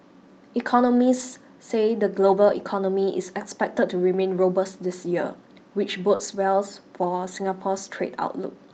economists say the global economy is expected to remain robust this year which bodes wells for Singapore's trade outlook